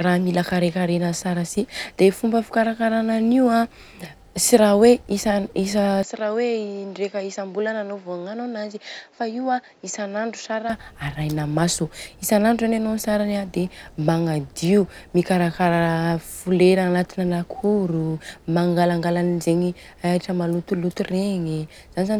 raha mila karekarena Tsara si, dia fomba fikarakarana anio an tsy raha hoe isa isa indreka isambolana anô vao agnano ananjy fa io isandro tsara arahina maso, isandro zany anô tsarany an dia magnadio, mikarakara folera agnatina lakoro o mangalangala anzegny ahitra agnaty zegny malotoloto regny i. Zany zany